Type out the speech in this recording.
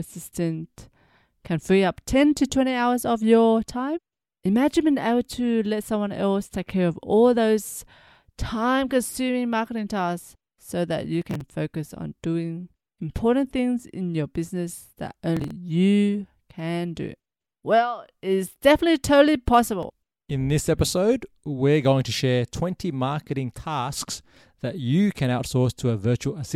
assistant can free up 10 to 20 hours of your time? Imagine being able to let someone else take care of all those time consuming marketing tasks so that you can focus on doing important things in your business that only you can do. Well, it's definitely totally possible. In this episode, we're going to share 20 marketing tasks that you can outsource to a virtual